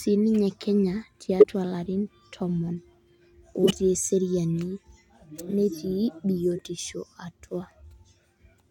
sii Kenya toolarin tomon ootii eseriani netii biotisho atua.